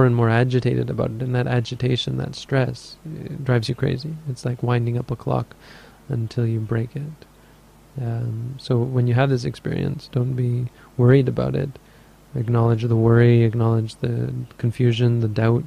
and more agitated about it, and that agitation, that stress, drives you crazy. It's like winding up a clock until you break it. Um, so when you have this experience, don't be worried about it acknowledge the worry, acknowledge the confusion, the doubt,